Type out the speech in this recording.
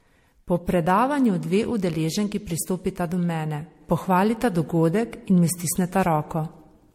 Po predavanju dve udeleženki pristopita do mene, pohvalita dogodek in mi stisneta roko.